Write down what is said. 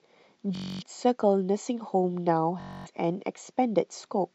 Jade Circle nursing home now has an expanded scope